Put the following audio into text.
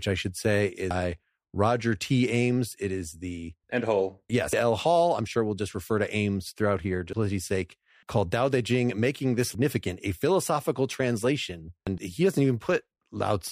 I should say is by Roger T. Ames. It is the and Hall. Yes, L. Hall. I'm sure we'll just refer to Ames throughout here just simplicity's sake. Called Dao De Jing, Making This Significant, a philosophical translation. And he doesn't even put Lao